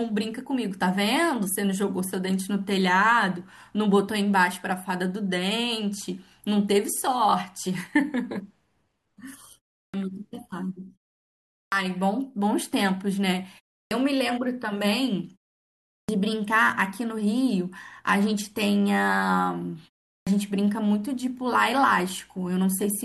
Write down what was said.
brinca comigo, tá vendo? Você não jogou seu dente no telhado, não botou embaixo pra fada do dente, não teve sorte. muito engraçado. Ai, bom, bons tempos, né? Eu me lembro também de brincar aqui no Rio, a gente tem a, gente brinca muito de pular elástico. Eu não sei se